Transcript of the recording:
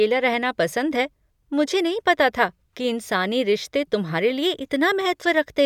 रहना पसंद है, मुझे नहीं पता था कि इंसानी रिश्ते तुम्हारे लिए इतना महत्व रखते